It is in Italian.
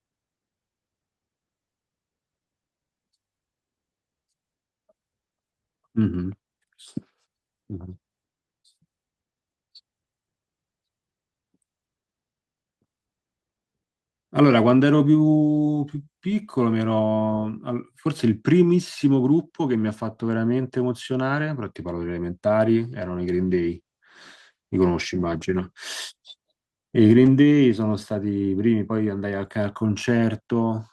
Mhm. Mhm. Allora, quando ero più, più piccolo, mi ero, al- forse il primissimo gruppo che mi ha fatto veramente emozionare, però ti parlo delle elementari, erano i Green Day. Li conosci, immagino. I Green Day sono stati i primi, poi andai anche al concerto,